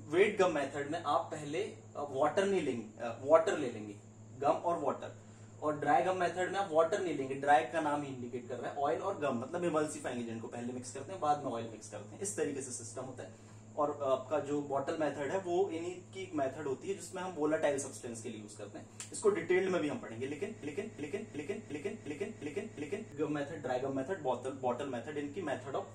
wait gum method में आप पहले वाटर नहीं लेंगे वाटर ले लेंगे गम और वाटर और ड्राई गम मेथड में आप वाटर नहीं लेंगे ड्राई का नाम ही इंडिकेट कर रहा है ऑयल और गम मतलब इमल्सिफाइंग एजेंट को पहले मिक्स करते हैं बाद में ऑयल मिक्स करते हैं इस तरीके से सिस्टम होता है और आपका जो बॉटल मेथड है वो इन्हीं की एक मेथड होती है जिसमें हम वोलाटाइल सब्सटेंस के लिए यूज करते हैं इसको डिटेल में भी हम पढ़ेंगे लेकिन गम method dry gum method bottle bottle method इनकी मेथड ऑफ